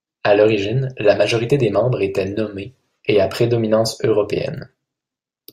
À l'origine, la majorité des membres était nommée, et à prédominance européenne.